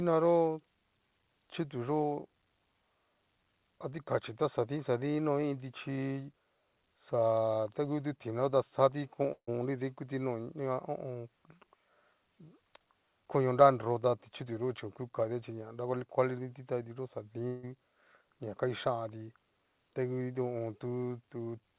tinayó chutuyó a tikachí ta xadin xadin no i iintichi xa tangu tu tinayó ta xati ho o on. nida ikuti no ña ho o on. koño nanro ta ti'chutu yo'o chí oku katia chí ña nra kuali kualiniti ta kitiyo xa diintu ña nga ichanti ta ngu ho o on. tu tu